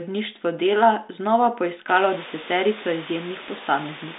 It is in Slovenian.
uredništvo Dela znova poiskalo deseterico izjemnih posameznikov.